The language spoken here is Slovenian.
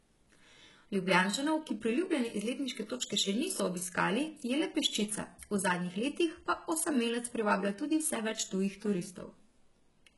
Ljubljančanov, ki priljubljene izletniške točke še niso obiskali, je le peščica, v zadnjih letih pa osamelec privablja tudi vse več tujih turistov.